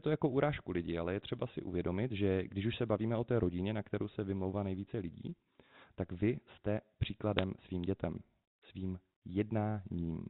to jako urážku lidí, ale je třeba si uvědomit, že když už se bavíme o té rodině, na kterou se vymlouvá nejvíce lidí, tak vy jste příkladem svým dětem, svým jednáním.